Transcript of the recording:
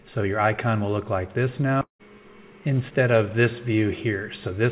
So your icon will look like this now instead of this view here. So this